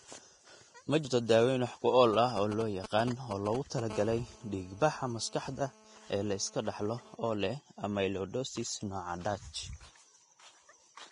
Ma jirto daaweyn wax ku ool ah oo la yaqaan oo loogu talagalay dhiig-baxa maskaxda ee la iska dhaxlo oo leh amyloidosis nooca Dutch.